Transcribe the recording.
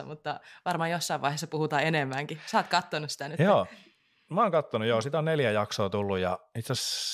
mutta varmaan jossain vaiheessa puhutaan enemmänkin. Sä oot katsonut sitä nyt. Joo. Mä oon kattonut, joo, sitä on neljä jaksoa tullut ja itse asiassa